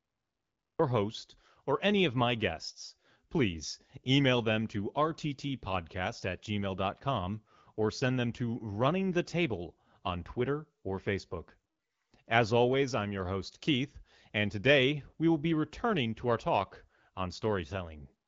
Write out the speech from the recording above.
your host, or any of my guests, please email them to rttpodcast at gmail.com or send them to Running the Table on Twitter or Facebook. As always, I'm your host, Keith, and today we will be returning to our talk on storytelling.